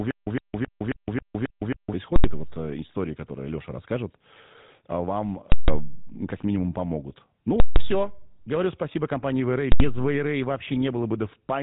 Уверен, происходит, вот э, истории, которые Леша расскажет, а, вам э, как минимум помогут. Ну все. Говорю спасибо компании VRA. Без VRA вообще не было бы да в